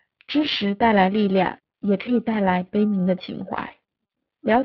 知识带来力量，也可以带来悲悯的情怀。了